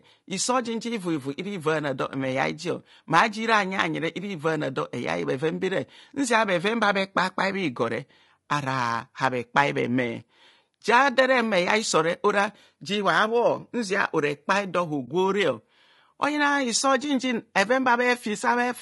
iso jim ji ivuivu erivana dor mme yai jio ma jira bhayanyire irivana dor mme yai bheven bere nzia bheven ba bhekpa kpa gor ara habhe kpai bhe meh jador ere humo eyai hisor ora ji bhabhor nzia ora hekpa idor hogwore oyina isor jinjin bheven ba bhefi